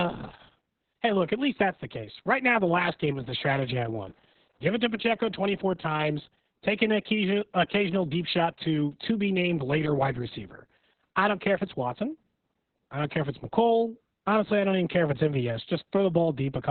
hey, look, at least that's the case. Right now, the last game is the strategy I want. Give it to Pacheco 24 times, take an occasional deep shot to to be named later wide receiver. I don't care if it's Watson. I don't care if it's Mecole. Honestly, I don't even care if it's MVS. Just throw the ball deep a